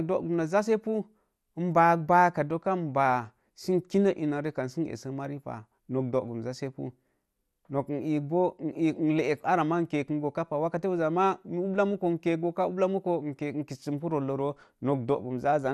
dogum na zazse pu n baak baak ka dokka n baa sə ki nə nrekan sə essa mari pah, nok doogum zasepu. Nok nii boon leek arra maa n kekə gookat pa, nok dogum zasse pu, ubla munko nke ubla muko n leek arra sə kekə gokak pa wakate uzza maa ubla muko n keek goka, ubla n keek goka ubla muko n kissə rollo roo nok dagum jajan,